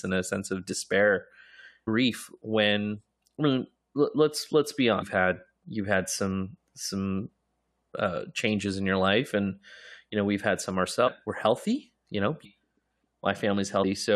and a sense of despair grief when. I mean, let's let's be honest. had you've had some some uh, changes in your life, and you know we've had some ourselves. that, we're healthy. You know, my family's healthy.